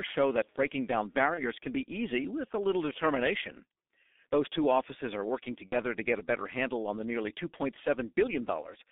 show that breaking down barriers can be easy with a little determination. Those two offices are working together to get a better handle on the nearly $2.7 billion